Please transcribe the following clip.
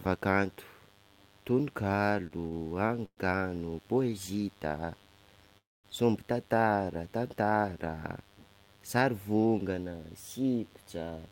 zavakanto: tonokalo, angano, pôezita, sombin-tantara, tantara, sary vongana, sikotra,